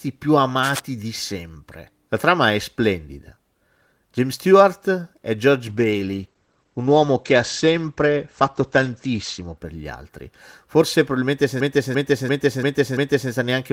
più amati di sempre. La trama è splendida. James Stewart e George Bailey un uomo che ha sempre fatto tantissimo per gli altri, forse probabilmente senza neanche